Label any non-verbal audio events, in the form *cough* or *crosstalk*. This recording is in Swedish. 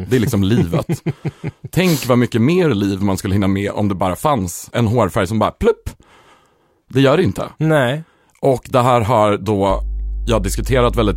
Det är liksom livet. *laughs* Tänk vad mycket mer liv man skulle hinna med om det bara fanns en hårfärg som bara plupp. Det gör det inte. Nej. Och det här har då jag diskuterat väldigt